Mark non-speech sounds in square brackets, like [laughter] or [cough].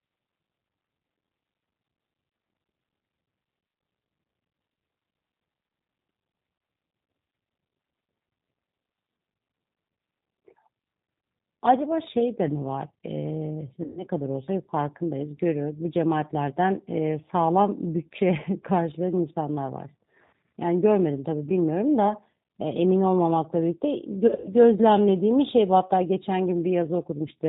Acaba şey de mi var? Ee, şimdi ne kadar olsa farkındayız, görüyoruz. Bu cemaatlerden e, sağlam bütçe [laughs] karşılayan insanlar var. Yani görmedim tabii bilmiyorum da e, emin olmamakla birlikte gö- gözlemlediğimiz şey bu. Hatta geçen gün bir yazı okudum işte